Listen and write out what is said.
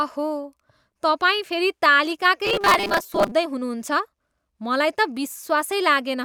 अहो, तपाईँ फेरि तालिकाकै बारेमा सोध्दै हुनुहुन्छ! मलाई त विश्वासै लागेन